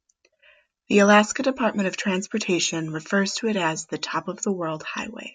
The Alaska Department of Transportation refers to it as Top of the World Highway.